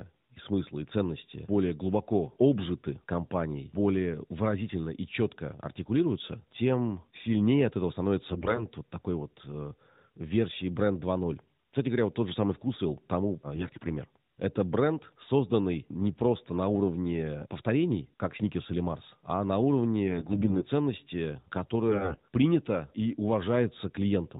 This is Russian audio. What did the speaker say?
и смыслы, и ценности более глубоко обжиты компанией, более выразительно и четко артикулируются, тем сильнее от этого становится бренд вот такой вот э, версии бренд 2.0. Кстати говоря, вот тот же самый вкусвилл тому э, яркий пример. Это бренд, созданный не просто на уровне повторений, как Сникерс или Марс, а на уровне глубинной ценности, которая принята и уважается клиентам